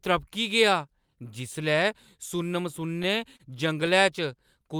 त्रभकी गेआ जिसलै सुन्न-मसुन्ने जंगलै च